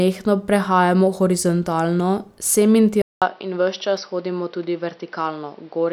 nenehno prehajamo horizontalno, sem in tja, in ves čas hodimo tudi vertikalno, gor